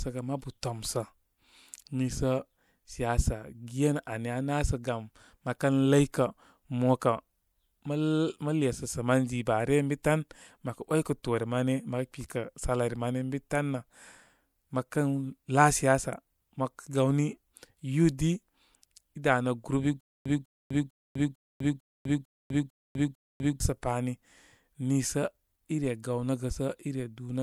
bəsəgə mabu tomsə niisə siyasa genə ani. Aná sə gam, mə kən ləy, kə mo kə mə lə, mə lesəsə man jiba ryə ən bi tan, məkə ‘waykə toore mane, mə kə kpi kə salary mani ən bi tan nə. Mə kənlaa siyasa mo kə gawni youthdi, idá nə group bi musə pani niisə ire gawnəgə sə ire dunəgə sə ire dúnəgə.